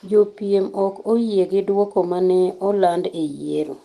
Jopiem ok oyie gi duoko ma ne oland e yiero.